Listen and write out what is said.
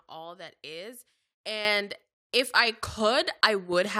all that is. And if I could, I would